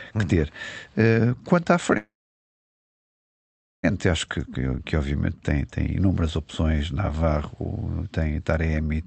uhum. ter. Uh, quanto à frente, acho que, que, que, obviamente tem, tem inúmeras opções, Navarro, tem Taremi,